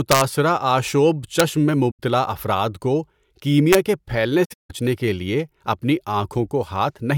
متاثرہ آشوب چشم میں مبتلا افراد کو کیمیا کے پھیلنے سے بچنے کے لیے اپنی آنکھوں کو ہاتھ نہیں